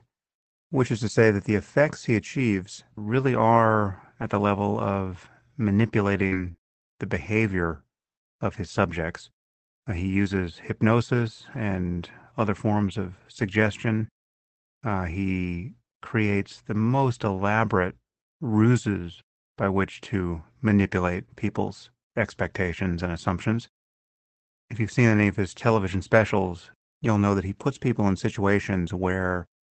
which is to say that the effects he achieves really are at the level of manipulating the behavior of his subjects. Uh, he uses hypnosis and other forms of suggestion. Uh, he creates the most elaborate ruses by which to manipulate people's expectations and assumptions. If you've seen any of his television specials, you'll know that he puts people in situations where